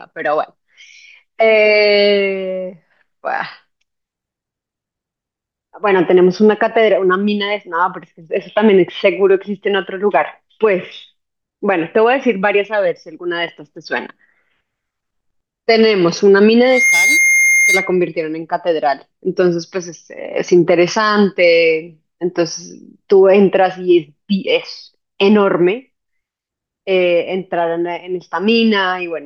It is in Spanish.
pero bueno. Eh, bah, bueno, tenemos una cátedra, una mina de nada, pero es que eso también es- seguro existe en otro lugar. Pues, bueno, te voy a decir varias a ver si alguna de estas te suena. Tenemos una mina de sal que la convirtieron en catedral. Entonces, pues es, es interesante. Entonces, tú entras y es, bi- es enorme eh, entraron a- en esta mina y bueno,